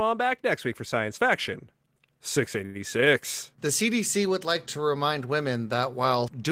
on back next week for Science Faction 686. The CDC would like to remind women that while doing